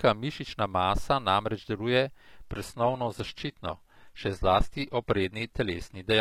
mišična masa namreč deluje presnovno zaščitno, še zlasti ob redni telesni